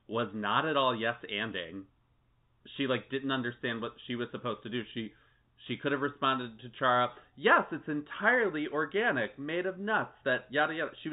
was not at all yes anding she like didn't understand what she was supposed to do she she could have responded to Charo, yes, it's entirely organic, made of nuts, that yada yada. She